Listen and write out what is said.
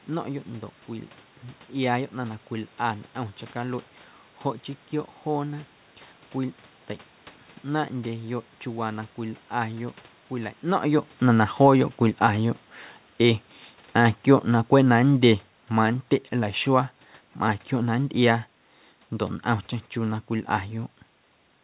cwilaꞌno̱ⁿꞌyoꞌ ndoꞌ cwintꞌiaayoꞌ ꞌnaⁿ na cwilꞌa ntꞌomcheⁿ calueꞌ joꞌ chii quiooꞌ joona cwiteiꞌ ꞌnaaⁿꞌndyeyoꞌ chiuuwaa na cwilꞌayoꞌ cwilaꞌno̱ⁿꞌyoꞌ ꞌnaⁿ na jooyoꞌ cwilꞌayoꞌ ee ꞌaⁿ quiooꞌ na cweꞌ na nndye mantyeꞌ nlaxuaa mꞌaⁿ quiooꞌ na nntꞌiaa ndoꞌ ntꞌomcheⁿ chiuu na cwilꞌayoꞌ.